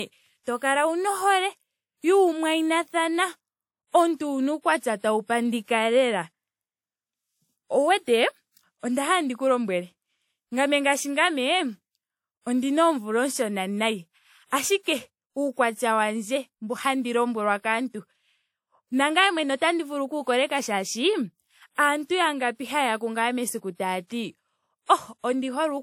to kala wuna ohole yuumwayithana. Omuntu wuna uukwatya tawu pandika lela. Owu wete. onda hala ndiku lombwele. ngame ngaashi ngame ondina oomvula oonshona nayi. ashike uukwatya wandje mbu handi lombwelwa kaantu. nangame mwene otandi vulu okuwu koleka molwaashoka. aantu yangapi hayeya kungame mesiku taati oh! Ondi hole